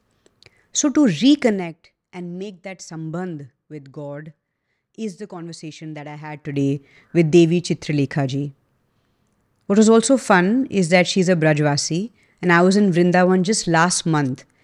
So, to reconnect and make that sambandh with God is the conversation that I had today with Devi Chitralekha ji. What was also fun is that she's a Brajwasi, and I was in Vrindavan just last month.